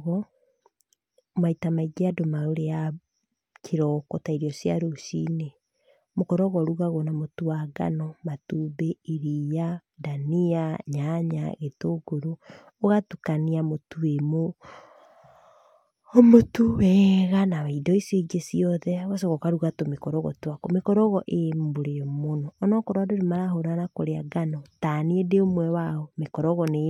maita maingĩ andũ maũrĩaga, kĩroko ta irio cia rũcinĩ. Mũkorogo ũrugagũo na mũtu wa ngano, matumbĩ, iria, dania, nyanya, gĩtũngũrũ, ũgatukania mũtu wĩmũ, mũtu weega na indo icio ingĩ ciothe, ũgacoka ũkaruga tũmĩkorogo twaku. Mĩkorogo ĩ mũrĩo mũno, onokorũo andũ nĩmarahũrana na kũrĩa ngano, ta niĩ ndĩ ũmwe wao, mĩkorogo